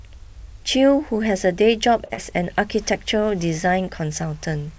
Chew who has a day job as an architectural design consultant